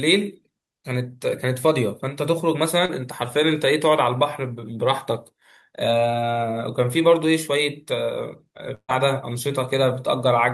بالليل كانت كانت فاضيه فانت تخرج مثلا انت حرفيا انت ايه تقعد على البحر ب- براحتك آه وكان في برضو ايه شويه آه بتاع ده انشطه كده بتأجر